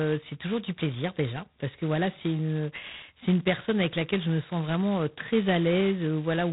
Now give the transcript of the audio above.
euh, c'est toujours du plaisir déjà parce que voilà c'est une c'est une personne avec laquelle je me sens vraiment euh, très à l'aise. voilà où